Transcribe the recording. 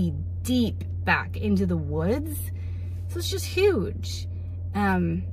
deep back into the woods. So it's just huge. Um,